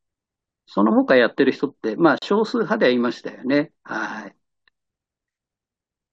その他やってる人って、まあ少数派ではいましたよね。は